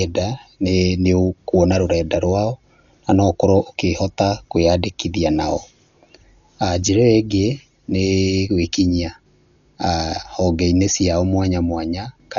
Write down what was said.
ũkĩenda nĩĩ, nĩ ũkuona rũrenda rwao na no ũkorwo ũkĩhota kwĩyandĩkithia nao. Njĩra ĩyo ĩngĩ nĩ gwĩkinyia honge-inĩ ciao mwanya mwanya,